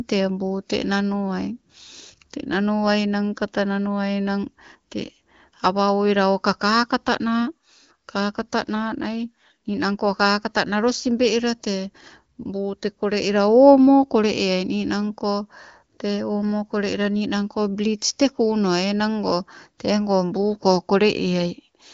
tee buu, tee nanuwai, te nanuainang kata, nanuwainang te awa owela oka kakatana katatanai, ninangko kakata nalo sibe ela tee buu te kole ela ommo kole eleai, ninangko te omo kole ela ninangko blits te kuuno enango tego buuko kole eai.